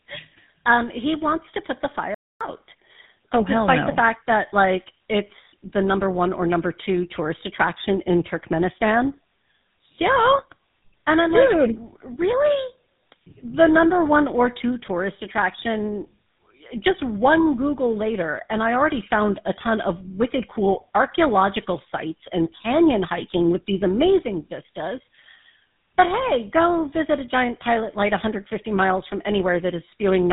Um, he wants to put the fire out. Oh, despite no. the fact that like it's the number one or number two tourist attraction in Turkmenistan. Yeah. And I'm Dude. like, really? The number one or two tourist attraction just one Google later, and I already found a ton of wicked cool archaeological sites and canyon hiking with these amazing vistas. But hey, go visit a giant pilot light 150 miles from anywhere that is spewing